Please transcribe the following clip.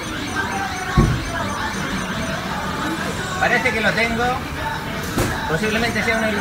Parece que lo tengo. Posiblemente sea una